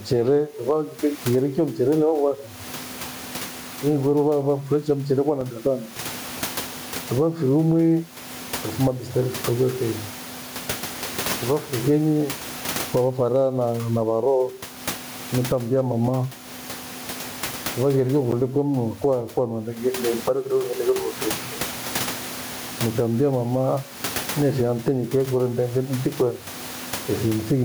mchere, kipindi ikyo mchere nauathia. Kenyi kweru varachie mchere kuwa nadra sana. Ruafirumwe tukafuma bistali tukaghea kenyi, wafike kenyi fohofara nawaroho nikamvia mama, mera kigheriho kurende kumnu kua kua bado kidogo minua nashingwa ni vyighirwe wakikuekie kighiri ikiyo